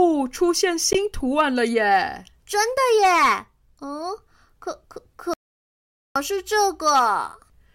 出现新图案了耶！真的耶？嗯，可可可么是这个？